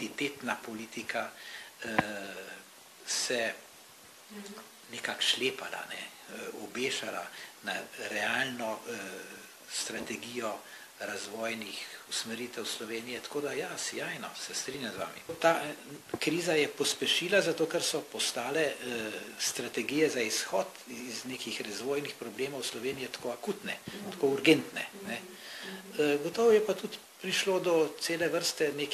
identitetna politika se nekako šlepala, ne, e, obešala na realno e, strategijo, razvojnih usmeritev Slovenije. Tako da ja, sjajno, se strinjam z vami. Ta eh, kriza je pospešila, zato ker so postale eh, strategije za izhod iz nekih razvojnih problemov Slovenije tako akutne, tako urgentne. Ne. Eh, gotovo je pa tudi prišlo do cele vrste